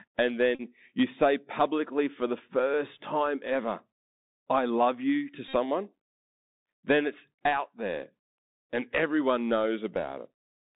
and then you say publicly for the first time ever, I love you to someone, then it's out there and everyone knows about it.